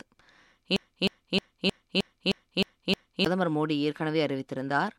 பிரதமர் மோடி ஏற்கனவே அறிவித்திருந்தார்